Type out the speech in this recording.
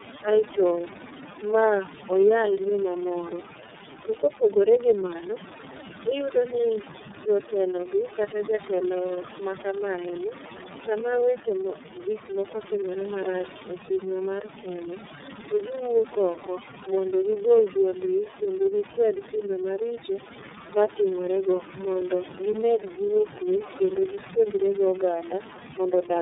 Aeto ma oyal muma moro, tuko pogore gi mano, iyudo ni jotelogi kata jatelo makamae ni, sama weche gik moko timre marach e pinywa mar Kenya, togiwuok oko, mondo gigol duondgi kendo gikwed timbe maricho matimore go. Mondo gimed jiwo kwe kendo gipuonjre gi oganda mondo odag